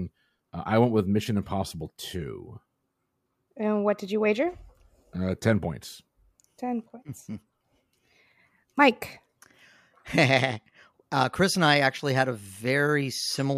Uh, I went with Mission Impossible 2. And what did you wager? Uh, 10 points. 10 points. Mike. Uh, Chris and I actually had a very similar